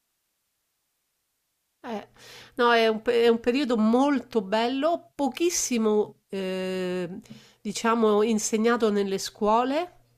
Eh, no, è un pe è un periodo molto bello, pochissimo, ehm, diciamo, insegnato nelle scuole,